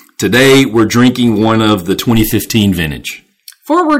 Today, we're drinking one of the 2015 vintage. Forward